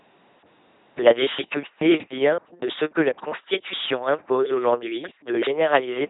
La difficulté vient de ce que la Constitution impose aujourd’hui de généraliser